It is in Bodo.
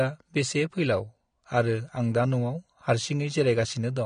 बेसे फैलाव आरो आं दा न'आव हारसिङै जिरायगासिनो